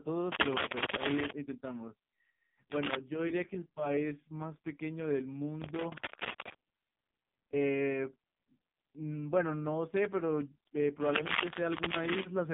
todo, pero pues ahí intentamos. Bueno, yo diría que el país más pequeño del mundo, eh, Mm, Bueno, no sé, pero eh, probablemente sea alguna isla